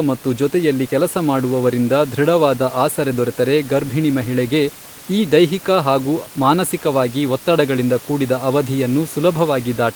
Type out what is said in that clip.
ಮತ್ತು ಜೊತೆಯಲ್ಲಿ ಕೆಲಸಮಾಡುವವರಿಂದ ಧೃಡವಾದ ಆಸರೆ ದೊರೆತರೆ ಗರ್ಭಿಣಿ ಮಹಿಳೆಗೆ ಈ ದೈಹಿಕ ಹಾಗೂ ಮಾನಸಿಕವಾಗಿ ಒತ್ತಡಗಳಿಂದ ಕೂಡಿದ ಅವಧಿಯನ್ನು ಸುಲಭವಾಗಿ